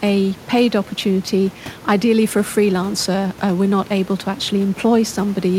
a paid opportunity, ideally for a freelancer. Uh, we're not able to actually employ somebody,